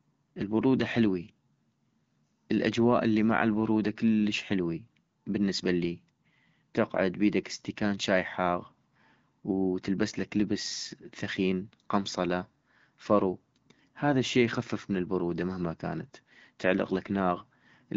-البرودة حلوي ، الاجواء الي مع البرودة كلش حلوي بالنسبة الي، تقعد بيدك استكان جاي حاغ وو تلبسلك لبس ثخين ، قمصة ،فرو، هذا الشي يخفف من البرودة مهما كانت، ، تعلقلك ناغ،